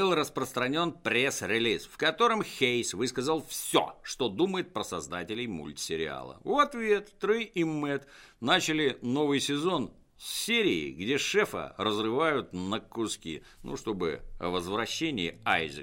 распространен пресс-релиз, в котором Хейс высказал все, что думает про создателей мультсериала. В ответ Трей и Мэтт начали новый сезон с серии, где шефа разрывают на куски, ну, чтобы о возвращении Айзека